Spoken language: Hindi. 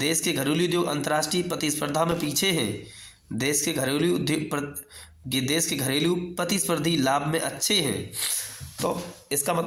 देश के घरेलू उद्योग अंतर्राष्ट्रीय प्रतिस्पर्धा में पीछे हैं देश के घरेलू उद्योग देश के घरेलू प्रतिस्पर्धी लाभ में अच्छे हैं तो इसका मतलब